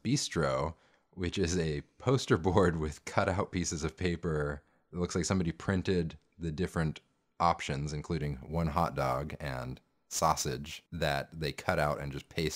Bistro, which is a poster board with cutout pieces of paper. It looks like somebody printed the different options, including one hot dog and sausage that they cut out and just pasted